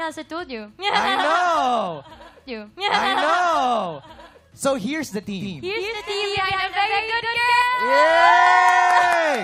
sa studio. I know! So here's the team. Here's the team behind a very good girl! Yay!